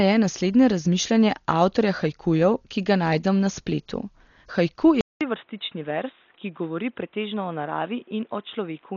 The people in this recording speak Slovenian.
je naslednje razmišljanje avtorja haikujev, ki ga najdem na spletu: 'Haiku je trivrstični verz, ki govori pretežno o naravi in o človeku